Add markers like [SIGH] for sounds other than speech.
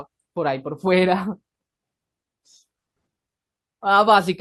por ahí por fuera. [LAUGHS] Ah,